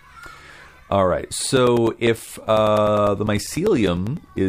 All right, so if uh, the mycelium